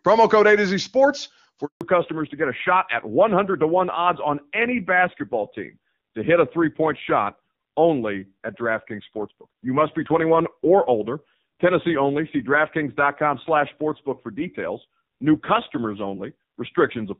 Promo code A to Z Sports for customers to get a shot at 100 to 1 odds on any basketball team to hit a three point shot only at DraftKings Sportsbook. You must be 21 or older. Tennessee only. See DraftKings.com slash sportsbook for details. New customers only. Restrictions